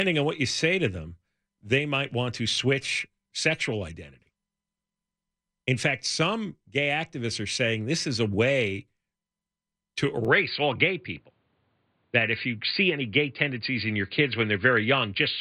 on what you say to them, they might want to switch sexual identity. In fact, some gay activists are saying this is a way to erase all gay people. That if you see any gay tendencies in your kids when they're very young, just